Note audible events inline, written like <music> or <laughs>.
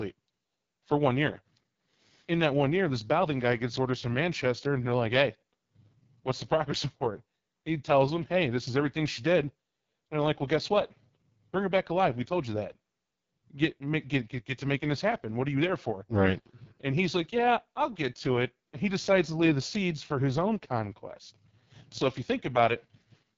sleep for one year. In that one year, this Bowden guy gets orders from Manchester, and they're like, hey, what's the progress <laughs> report? He tells them, hey, this is everything she did. And they're like, well, guess what? Bring her back alive. We told you that. Get make, get, get get to making this happen. What are you there for? Right. And he's like, "Yeah, I'll get to it." He decides to lay the seeds for his own conquest. So if you think about it,